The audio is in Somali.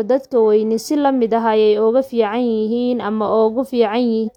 dadka waaweyni si la mid ah ayay u fiican yihiin ama uga fiican yihiin dadka